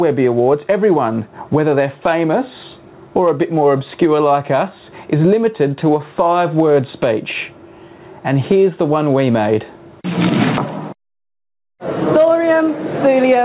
Webby Awards, everyone, whether they're famous or a bit more obscure like us, is limited to a five-word speech. And here's the one we made. Thorium, thulium,